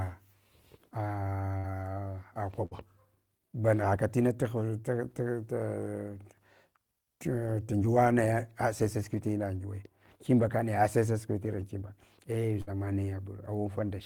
a kwaɓa bana gha tina tagh tagh ta tun giwa naye a seu saskwa hina ngwaya kimbaka neya saisaskwi inin kimbak ei zamaniya, awanfa nda